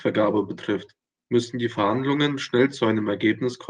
betrifft, müssen die Verhandlungen schnell zu einem Ergebnis